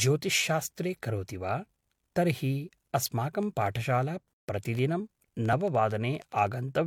ज्योतिश्शास्त्रे करोति वा तर्हि अस्माकं पाठशाला प्रतिदिनं नववादने आगन्तव्या